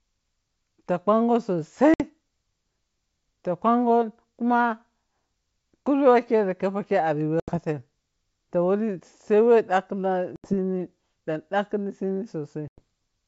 aryimta phango sosai ta phanga kuma kurbe wo khere khepou ke aryi mani tem ta wor sa we wo t takhiki sini kor tela dan dakhili soni sosai